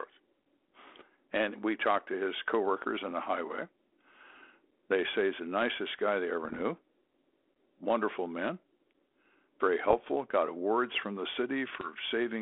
source. And we talked to his coworkers on the highway. They say he's the nicest guy they ever knew, wonderful man very helpful, got awards from the city for saving